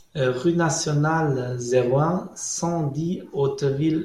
Rue Nationale, zéro un, cent dix